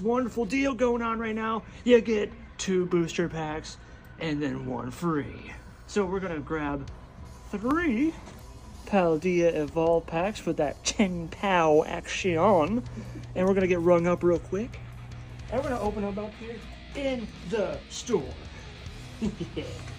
wonderful deal going on right now. You get two booster packs and then one free. So we're gonna grab three Paldea Evolve packs for that Chen POW action. And we're gonna get rung up real quick. And we're gonna open them up here in the store.